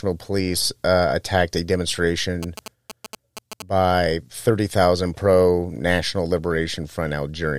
Police uh, attacked a demonstration by 30,000 pro National Liberation Front Algerians.